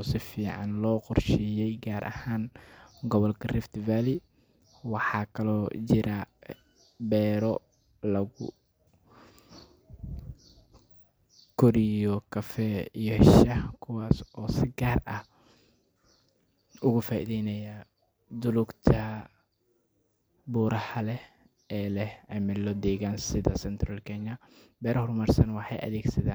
si fiican loo qorsheeyay gaar ahaan gobolka Rift Valley. Waxaa kaloo jira beero lagu koriyo kafee iyo shaah, kuwaas oo si gaar ah uga faa’iidaysta dhulalka buuraha leh ee leh cimilo deggan sida Central Kenya. Beero horumarsan waxay adeegsadaan